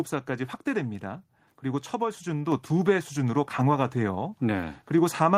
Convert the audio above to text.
도급사까지 확대됩니다. 그리고 처벌 수준도 두 배 수준으로 강화가 돼요. 네. 그리고 사망